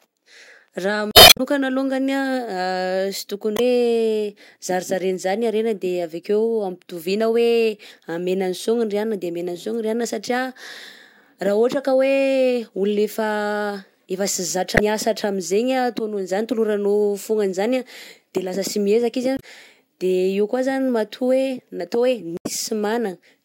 Ra manokana longany sy tonkony oe zarazaraina zany ny harena de avy akeo ampitoviana hoe, amegna ansôgno ry iagnona de amegna ansôgno ry iagnona satrià: ra ohatra ka hoe olona efa efa sy zatra niasa atramizegny ataonao zany toloranao fôna an'zany, de lasa sy miezaka izy ami de io koa zany matoa hoe natao hoe nisy magnagna